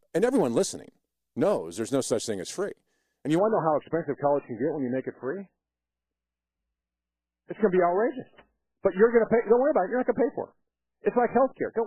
and everyone listening knows there's no such thing as free. And you want to know how expensive college can get when you make it free? It's going to be outrageous. But you're going to pay. Don't worry about it. You're not going to pay for it. It's like healthcare. Don't